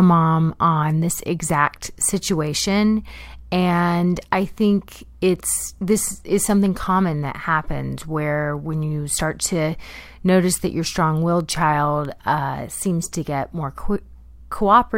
mom on this exact situation and I think it's this is something common that happens where when you start to notice that your strong willed child uh, seems to get more co- cooperative